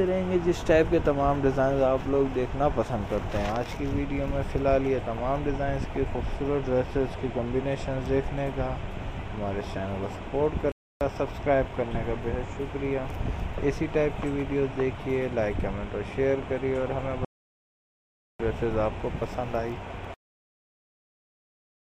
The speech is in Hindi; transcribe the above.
रहेंगे जिस टाइप के तमाम डिज़ाइन आप लोग देखना पसंद करते हैं आज की वीडियो में फ़िलहाल ये तमाम डिज़ाइन की खूबसूरत ड्रेसेस की कॉम्बिनेशन देखने का हमारे चैनल को सपोर्ट करने का सब्सक्राइब करने का बेहद शुक्रिया इसी टाइप की वीडियोस देखिए लाइक कमेंट और शेयर करिए और हमें ड्रेसेस आपको पसंद आई